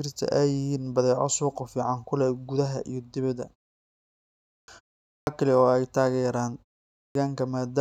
digirta ah ay yihiin badeeco suuqa fiican ku leh gudaha iyo dibadda. kale oo ay taageeraan deegaanka maadaama